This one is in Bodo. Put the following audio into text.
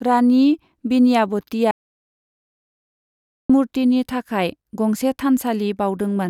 रानि विनयावतीआ त्रिमुर्तिनि थाखाय गंसे थानसालि बाउदोंमोन।